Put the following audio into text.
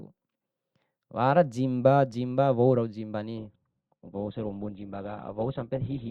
wara jimba jimba wou rau jimbani, waou sarumbun jimbaka, wou sampe hi'i hi'i